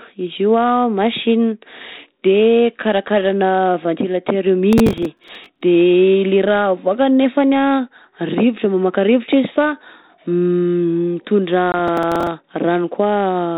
izy io anh machine, de karakarahanà ventilateur io mi izy, de le raha avoakany nefany rivotra mamoaka rivotra izy fa mitondra rano koa